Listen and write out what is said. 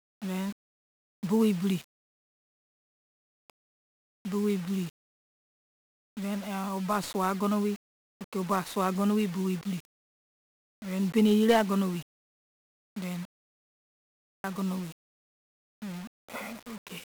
then bowei biri then o ba suo agonu wei ok we bo ason osonuwei bowei biri and baini yerin ogonuwei then agonuwei.